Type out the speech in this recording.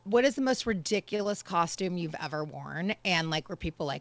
what is the most ridiculous costume you've ever worn and like were people like